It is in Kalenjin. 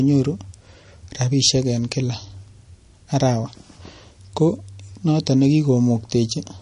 konyoru rabisiek en kila arawa ko noton nekikomuktechi